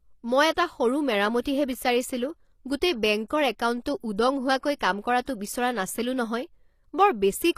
মই এটা সৰু মেৰামতিহে বিচাৰিছিলোঁ, গোটেই বেংকৰ একাউণ্টটো উদং হোৱাকৈ কাম কৰাটো বিচৰা নাছিলো নহয়! বৰ বেছি